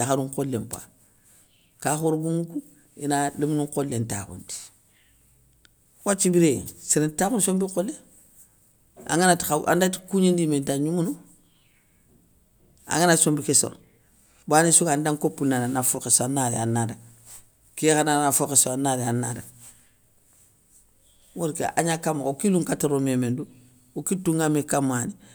yakharou nkholé mpayi. Kakhoro goumou kou, ina lémounou nkholé ntakhoundi. Wathia biréyé, séré nti takhounou sombi nkholé, anganati khaw. a nda kougnindi yimé, inta gnoumounou, angana sombi ké soro, banéssou gayéy anda nkopou na ri ana fo khéssou ana réy ana daga, kékha nari ana fo khéssou ana réy anna daga, modi ké agna kanmokho okilou nkati rone mé mindou, okitou nga mé kamani